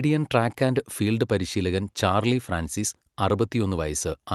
track and field പരിശീലകൻ Charlie Francis, അറുപത്തിയൊന്ന് വയസ്,